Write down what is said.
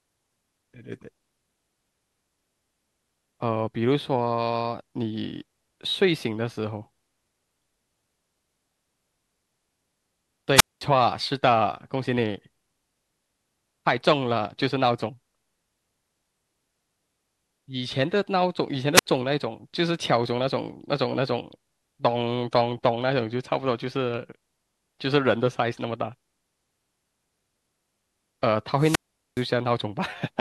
对对对，呃，比如说你睡醒的时候，对，错啊，是的，恭喜你，太重了，就是闹钟。以前的闹钟，以前的钟那种，就是敲钟那种、那种、那种，咚咚咚那种，就差不多就是就是人的 size 那么大。呃，它像闹钟吧？